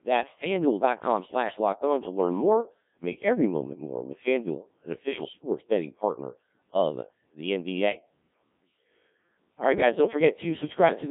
That's fanduel.com slash locked on to learn more. Make every moment more with Fanduel, an official sports betting partner of the NBA. All right, guys, don't forget to subscribe to the